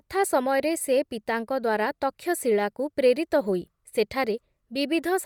ଯଥାସମୟରେ ସେ ପିତାଙ୍କ ଦ୍ୱାରା ତକ୍ଷଶିଳାକୁ ପ୍ରେରିତ ହୋଇ ସେଠାରେ ବିବିଧ